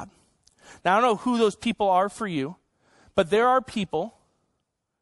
Now, I don't know who those people are for you, but there are people